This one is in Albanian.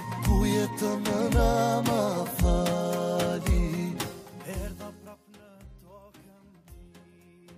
Prap në tokën time